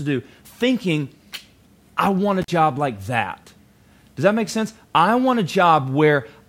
to do, thinking, I want a job like that. Does that make sense? I want a job where